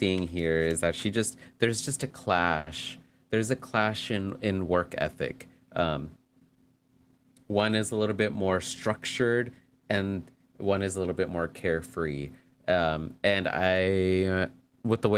seeing here is that she just there's just a clash. There's a clash in in work ethic. Um, one is a little bit more structured and one is a little bit more carefree. Um, and I, with the way